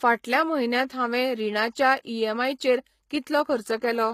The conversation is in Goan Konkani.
फाटल्या म्हयन्यांत हांवें रिणाच्या ईएमआयचेर कितलो खर्च केलो?